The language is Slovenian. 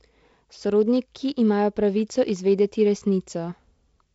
Sorodniki imajo pravico izvedeti resnico!